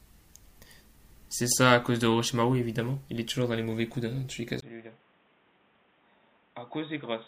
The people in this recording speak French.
C'est ça à cause de Orochimaru, évidemment. Il est toujours dans les mauvais coups d'un tous les cas, celui-là. À cause des grâces.